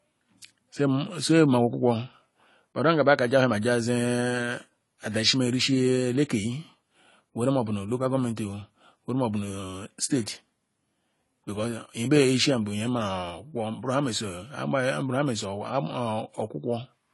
ayi dalhiri ruhi nye kegi weru mobu local government gwerumoñ bunu state because ebeh eyishi ham bu nyemara Nkukwu bula nhamesi nhamesi okukwo